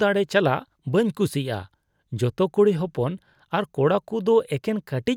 ᱟᱲᱮ ᱪᱟᱞᱟᱜ ᱵᱟᱹᱧ ᱠᱩᱥᱤᱭᱟᱜᱼᱟ ᱾ ᱡᱚᱛᱚ ᱠᱩᱲᱤ ᱦᱚᱯᱚᱱ ᱟᱨ ᱠᱚᱲᱟ ᱠᱩ ᱫᱚ ᱮᱠᱮᱱ ᱠᱟᱹᱴᱤᱡ